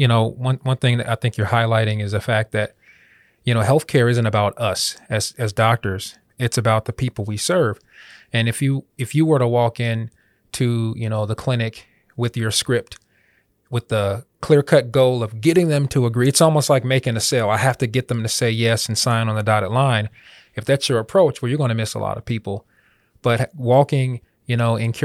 you know one one thing that I think you're highlighting is the fact that you know healthcare isn't about us as as doctors; it's about the people we serve. And if you if you were to walk in to you know the clinic with your script with the clear cut goal of getting them to agree, it's almost like making a sale. I have to get them to say yes and sign on the dotted line. If that's your approach, well, you're going to miss a lot of people. But walking, you know, in